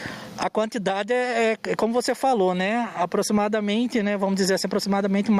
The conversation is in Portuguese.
A quantidade é, é, é, como você falou, né? Aproximadamente, né? Vamos dizer assim, aproximadamente